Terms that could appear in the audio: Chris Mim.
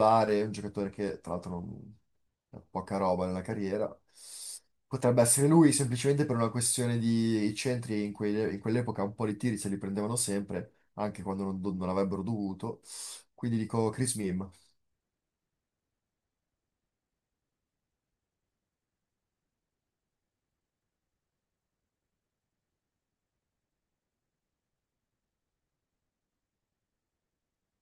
titolare, un giocatore che tra l'altro non ha poca roba nella carriera. Potrebbe essere lui semplicemente per una questione di i centri in, quelle- in quell'epoca un po' di tiri se li prendevano sempre, anche quando non, non avrebbero dovuto. Quindi dico Chris Mim.